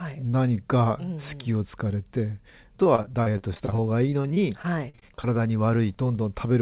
はい、何か隙を突かれて、うんうん、とはダイエットした方がいいのに、はい、体に悪いどんどん食べる